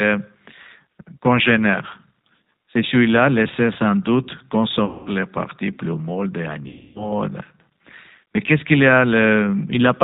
les congénères. C'est celui-là laissait sans doute consommer les parties plus molles des animaux, mais qu'est-ce qu'il a Il n'a pas